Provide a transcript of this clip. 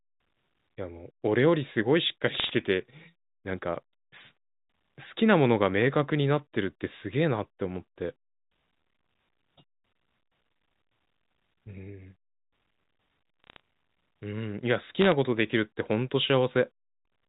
いやもう、俺よりすごいしっかりしてて、なんか、す、好きなものが明確になってるってすげえなって思って。うん。うん。いや、好きなことできるってほんと幸せ。